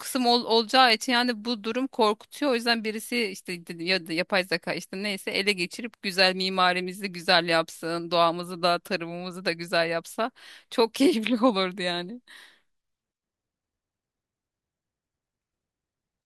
kısım ol- olacağı için yani bu durum korkutuyor. O yüzden birisi işte d- ya da yapay zeka işte neyse ele geçirip güzel mimarimizi güzel yapsın, doğamızı da tarımımızı da güzel yapsa çok keyifli olurdu yani.